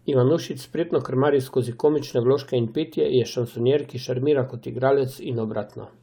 Ivanušič spretno krmari skozi komične vložke in petje, je šansonjer, ki šarmira kot igralec in obratno.